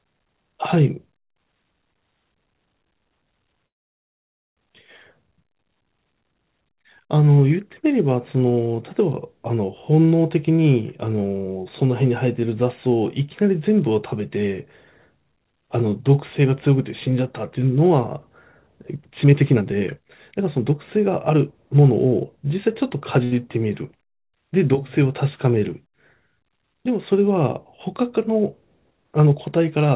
はい。あの、言ってみれば、その、例えば、あの、本能的に、あの、その辺に生えてる雑草をいきなり全部を食べて、あの、毒性が強くて死んじゃったっていうのは、致命的なんで、だからその毒性があるものを実際ちょっとかじってみる。で、毒性を確かめる。でもそれは他の、あの個体から